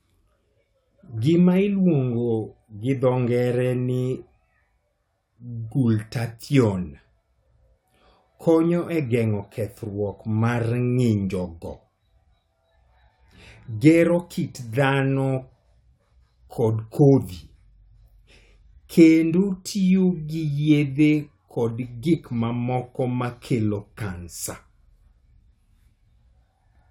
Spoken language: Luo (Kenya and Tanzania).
Gima iluongo gi dho ng'ere ni glutathione konyo e geng'o kethruok mar ng'injogo, gero kit dhano kod kodhi, kendo tiyo gi yedhe kod gik mamoko ma kelo kansa.